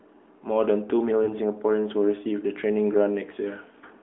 more than two million Singaporeans will receive the training grant next year